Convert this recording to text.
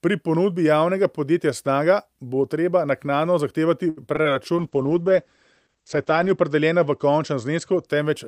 Pri ponudbi javnega podjetja Snaga bo treba naknadno zahtevati preračun ponudbe, saj ta ni opredeljena v končnem znesku, temveč